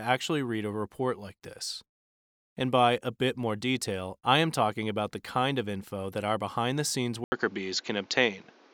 actually read a report like this. And by a bit more detail, I am talking about the kind of info that our behind the scenes worker bees can obtain